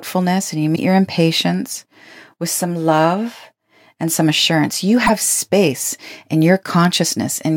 doubtfulness and you meet your impatience with some love and some assurance. You have space in your consciousness and